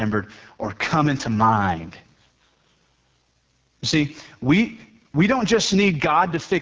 remembered or come into mind. You see, we, we don't just need God to fix